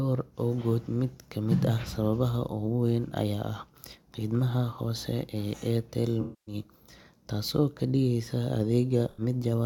dhowr ah awgood. Mid ka mid ah sababaha ugu weyn ayaa ah khidmadaha hoose ee Airtel taasoo ka dhigaysa adeegga mid jaban